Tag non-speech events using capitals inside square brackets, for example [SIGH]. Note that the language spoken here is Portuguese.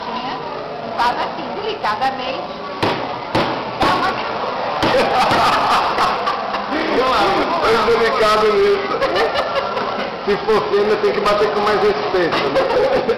patinha e faz assim, delicadamente. Dá uma [LAUGHS] Delicado mesmo. Se for eu tem que bater com mais respeito. Né?